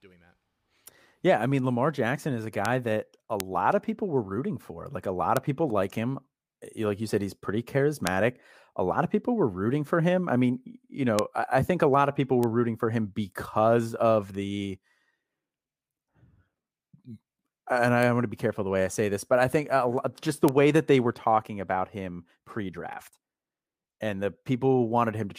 doing that. Yeah, I mean Lamar Jackson is a guy that a lot of people were rooting for. Like a lot of people like him. Like you said, he's pretty charismatic. A lot of people were rooting for him. I mean, you know, I, I think a lot of people were rooting for him because of the and I want to be careful the way I say this, but I think uh, just the way that they were talking about him pre-draft and the people wanted him to